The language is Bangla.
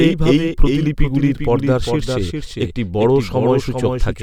এইভাবে এই প্রতিলিপিগুলির পর্দার শীর্ষে একটি বড় সময় সূচক